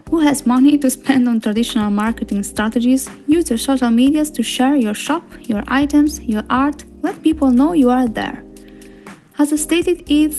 Who has money to spend on traditional marketing strategies? Use your social medias to share your shop, your items, your art, let people know you are there. As I stated, it's